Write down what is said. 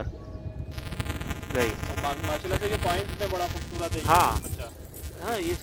गई तो माशाल्लाह से ये पॉइंट में बड़ा खूबसूरत है हाँ अच्छा। हाँ इसमें